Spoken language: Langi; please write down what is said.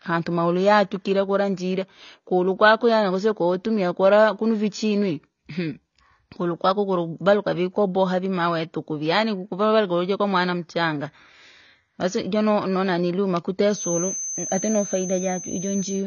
hantu maulu yachukira kura njira, kulu kwaku yani akusire k- utumia kulaa kunu vichinwi, kulu kwakukulu baluka vi kwaoboha vimawe koo tuku vii yaani kuku vavaluka kuju kwamwana machanga. Bosi jono nonaniliu makuta yasulu, ati nafaida jachu jo njiyo.